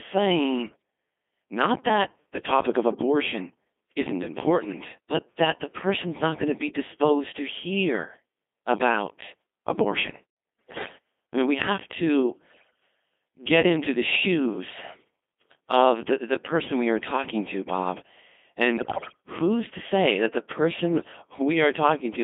saying. Not that the topic of abortion isn't important, but that the person's not going to be disposed to hear about abortion. I mean, we have to get into the shoes of the, the person we are talking to, Bob. And who's to say that the person we are talking to